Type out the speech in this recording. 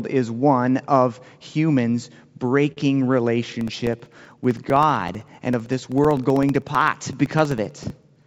is one of humans breaking relationship with God and of this world going to pot because of it.